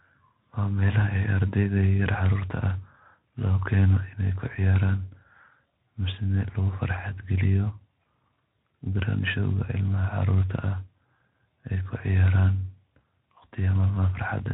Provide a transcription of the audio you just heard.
Waa meelaha ardeyda yeryer caruurta ah, loo keeno inaay ku ciyaaraan, misna lugu farxad giliyo. Grandshowga ilmaha caruurta ah ay ku ciyaaran wakhtiyaha maalmaha farxada.